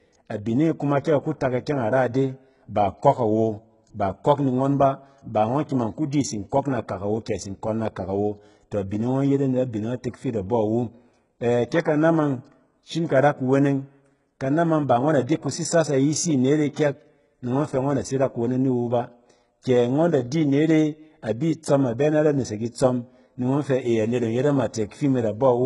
abining e kuma kɛ ba ku tak ikyɛng, aa ide ba a kↄk awo, ba akↄk ni ngↄn ba, ba ngↄn ki man kudi a tsin kↄk na kak awo kɛ a tsin kↄn na kak awo, abining ↄng yet anet abining atek fi ngↄn da bↄ iwu. ɛ-kɛ kanamang shim ka ra kuweneng, kanamang ba ngↄn da di kusisas ayisi anet e kyɛk, ni gↄn fɛ ngↄn da tsi ra kuweneng ni wu ba, kɛ ngↄn da di anet e, abi itsↄm, abɛ nada nesek itsↄm, ni ngↄn fɛ ey, anet ↄng yet amatek fi imi da bↄ iwu